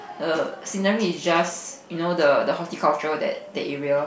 the scenery is just you know the the horticulture that the area